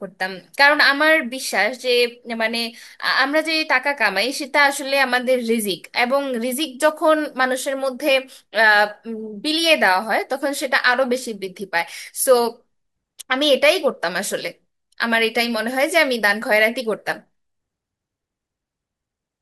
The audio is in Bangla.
করতাম কারণ আমার বিশ্বাস যে মানে আ- আমরা যে টাকা কামাই সেটা আসলে আমাদের রিজিক এবং রিজিক যখন মানুষের মধ্যে আহ, উম, বিলিয়ে দেওয়া হয় তখন সেটা আরো বেশি বৃদ্ধি পায় সো আমি এটাই করতাম আসলে আমার এটাই মনে হয় যে আমি দান খয়রাতি করতাম